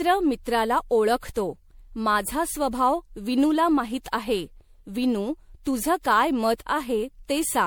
मित्राला ओळखतो, माझा स्वभाव विनूला माहीत आहे, विनू, तुझं काय मत आहे ते सांग.